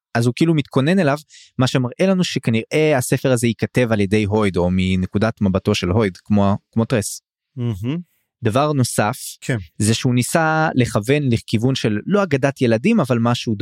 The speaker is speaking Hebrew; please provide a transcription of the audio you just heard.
אז הוא כאילו מתכונן אליו מה שמראה לנו שכנראה הספר הזה ייכתב על ידי הויד או מנקודת מבטו של הויד כמו כמו טרס. Mm-hmm. דבר נוסף כן. זה שהוא ניסה לכוון לכיוון של לא אגדת ילדים אבל משהו